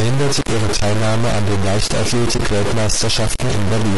verhinderte ihre Teilnahme an den Leichtathletik-Weltmeisterschaften in Berlin.